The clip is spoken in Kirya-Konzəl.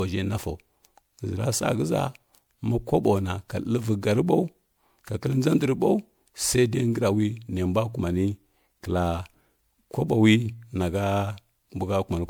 ʒhə nasau ghəəi rasa ghəʒa makobo na ka ləvi gəri bau kakilə nʒa ndrbeu sai dai ngrawi nembua kumani klə kobowi nahəmbu hə komani